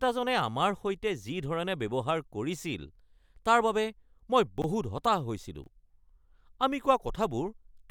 আমাৰ সৈতে যি ধৰণে ব্যৱহাৰ কৰিছিল তাৰ বাবে মই বহুত হতাশ হৈছিলোঁ, আমি কোৱা কথাবোৰ